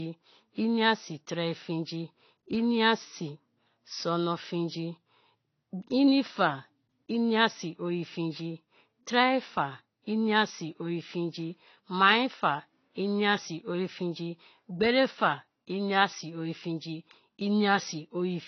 iniasi tre fingi, iniasi so no fingi, inifa iniasi oye fingi, tre fa iniasi oye fingi, mai fa inia si oye fingi, gberi fa inia si oye fingi, iniasi oye